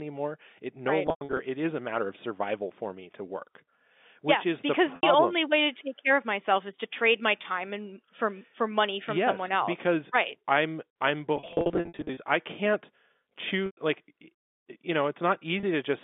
anymore. It no right. longer, it is a matter of survival for me to work. Which yes, is because the, the, only way to take care of myself is to trade my time and for for money from yes, someone else. Because right. I'm I'm beholden to these. I can't choose like you know, it's not easy to just